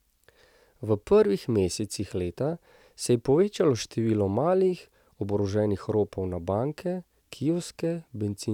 V prvih mesecih leta se je povečalo število malih oboroženih ropov na banke, kioske, bencinske